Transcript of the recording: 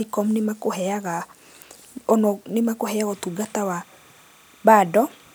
nĩ makũheaga, nĩ makũheaga ũtungata wa bando.